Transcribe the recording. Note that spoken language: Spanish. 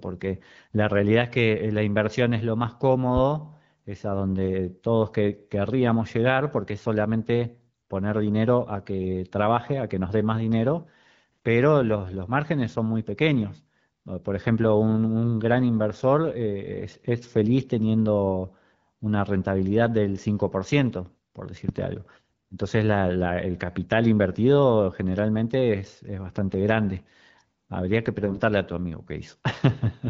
porque la realidad es que eh, la inversión es lo más cómodo, es a donde todos que querríamos llegar, porque es solamente poner dinero a que trabaje, a que nos dé más dinero pero los, los márgenes son muy pequeños. Eh, Por ejemplo, un, un gran inversor eh, es, es feliz teniendo una rentabilidad del 5%, por ciento, por decirte algo. Entonces, la- la- el capital invertido generalmente es, es bastante grande. Habría que preguntarle a tu amigo qué hizo.